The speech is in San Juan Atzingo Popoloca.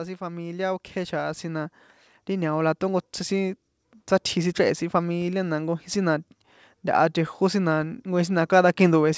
sin familia ókje chjasin na ri ñao a la tónkotse sin sátjichréhe̱ sin familia na nkojin sin na ntaha tjejó sin na nkojin sin na cada quien ndoe̱